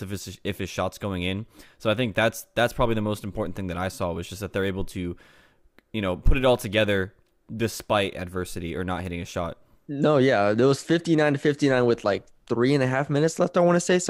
if his if his shots going in. So I think that's that's probably the most important thing that I saw was just that they're able to, you know, put it all together despite adversity or not hitting a shot. No, yeah, it was fifty nine to fifty nine with like three and a half minutes left, I want to say,